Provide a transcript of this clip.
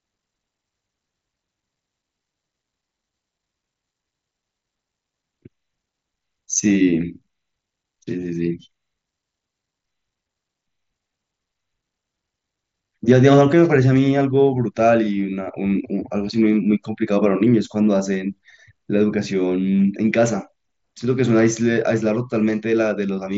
Sí, sí, sí, sí. Di- Digamos, algo que me parece a mí algo brutal y una, un, un- algo así muy, muy complicado para los niños es cuando hacen la educación en casa. Siento que es un aisle, aislarlo totalmente de, la, de los